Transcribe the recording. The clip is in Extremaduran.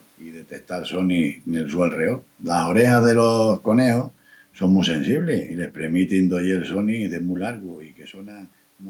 i detetal sonis nel su alreol. Las orejas delos conejus son mu sensiblis i les premitin d'oyel sonis de mu largu i que sonan mu